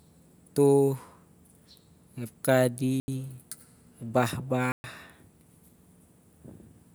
toh, ep kadih, ep bahbah,